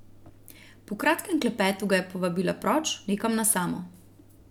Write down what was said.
Po kratkem klepetu ga je povabila proč, nekam na samo.